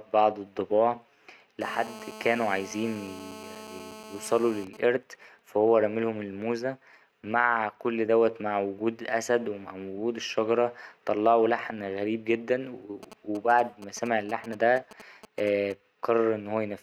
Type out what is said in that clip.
بعض الضباع لحد كانوا عايزين يـ ـ يوصلوا للقرد فا هو رمالهم الموزة مع كل دوت مع وجود أسد ومع وجود الشجرة طلعوا لحن غريب جدا وبعد ما سمع اللحن ده قرر إن هو ينفذه.